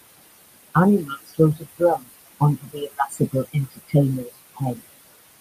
Animal throws a drum onto the irascible entertainer's head.